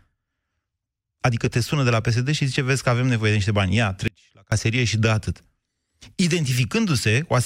Adică te sună de la PSD și zice, vezi că avem nevoie de niște bani, ia, treci caserie și dă atât. Identificându-se cu